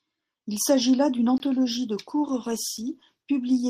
Il s'agit là d'une anthologie de courts récits publiées